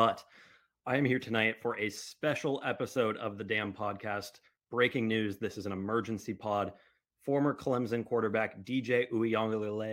but I am here tonight for a special episode of the Damn Podcast. Breaking news this is an emergency pod Former Clemson quarterback DJ Uiagalelei